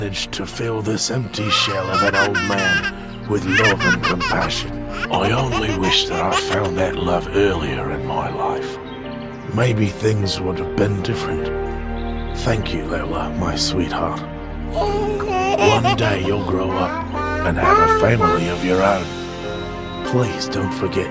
managed to fill this empty shell of an old man with love and compassion. I only wish that I found that love earlier in my life. Maybe things would have been different. Thank you, Lola, my sweetheart. One day you'll grow up and have a family of your own. Please don't forget